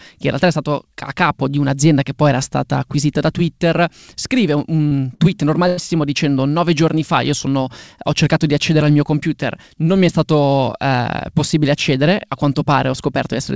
che in realtà è stato a capo di un'azienda che poi era stata acquisita da Twitter, scrive un, un tweet normalissimo dicendo: Nove giorni fa io sono, ho cercato di accedere al mio computer, non mi è stato uh, possibile accedere. A quanto pare ho scoperto di essere